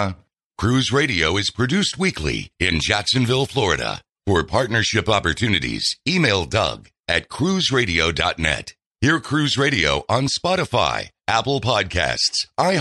Cruise Radio is produced weekly in Jacksonville, Florida. For partnership opportunities, email Doug at cruiseradio.net. Hear Cruise Radio on Spotify, Apple Podcasts,